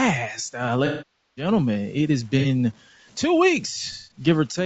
Uh, ladies gentlemen, it has been two weeks, give or